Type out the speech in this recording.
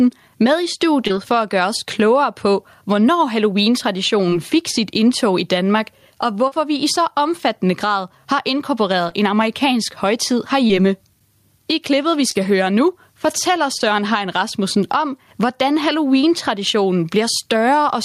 med i studiet for at gøre os klogere på, hvornår Halloween-traditionen fik sit indtog i Danmark, og hvorfor vi i så omfattende grad har inkorporeret en amerikansk højtid herhjemme. I klippet, vi skal høre nu, fortæller Søren Hein Rasmussen om, hvordan Halloween-traditionen bliver større og